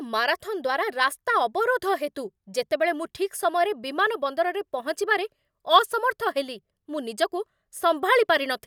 marathon ଦ୍ୱାରା ରାସ୍ତା ଅବରୋଧ ହେତୁ, ଯେତେବେଳେ ମୁଁ ଠିକ୍ ସମୟରେ ବିମାନବନ୍ଦରରେ ପହଞ୍ଚିବାରେ ଅସମର୍ଥ ହେଲି, ମୁଁ ନିଜକୁ ସମ୍ଭାଳିପାରି ନଥିଲି